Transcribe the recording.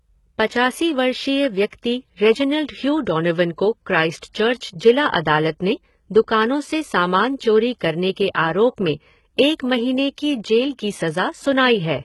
पचासी वर्षीय व्यक्ति रेजिनाल्ड ह्यू डॉनोवन को क्राइस्टचर्च जिला अदालत ने दुकानों से सामान चोरी करने के आरोप में एक महीने की जेल की सज़ा सुनाई है।